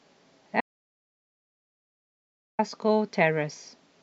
Tosca Terrace